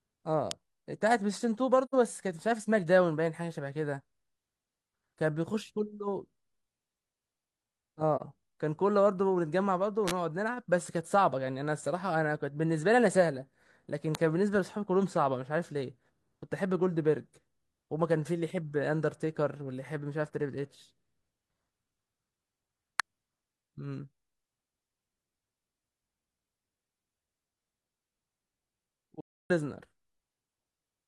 اه بتاعت بلاي ستيشن 2 برضه بس كانت مش عارف سماك داون باين حاجه شبه كده كان بيخش كله اه كان كله برضه بنتجمع برضه ونقعد نلعب بس كانت صعبه يعني انا الصراحه انا كنت بالنسبه لي انا سهله لكن كان بالنسبه لاصحابي كلهم صعبه مش عارف ليه كنت احب جولد بيرج وما كان في اللي يحب اندرتيكر واللي يحب مش عارف تريبل اتش امم ليزنر